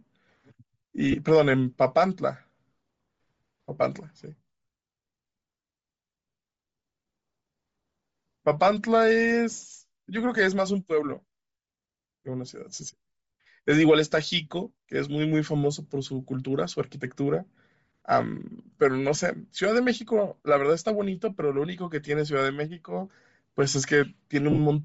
y perdón, en Papantla. Papantla, sí. Papantla es, yo creo que es más un pueblo que una ciudad, sí, sí. Es igual está Jico, que es muy, muy famoso por su cultura, su arquitectura. Am, pero no sé, Ciudad de México, la verdad está bonito, pero lo único que tiene Ciudad de México, pues es que tiene un montón